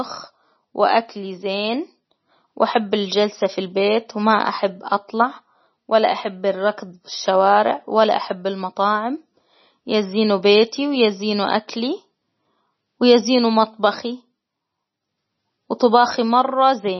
،وأكلي زين، وأحب الجلسة في البيت، وما أحب أطلع، ولا أحب الركب في الشوارع، ولا أحب المطاعم ، يا زينو بيتي، ويا زينو أكلي، ويا زينو مطبخي، و طباخي مرة زين.